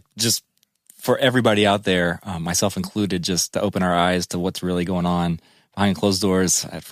just for everybody out there, um, myself included, just to open our eyes to what's really going on behind closed doors at Full